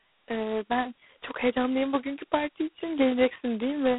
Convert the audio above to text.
e, ben çok heyecanlıyım bugünkü parti için. Geleceksin değil mi?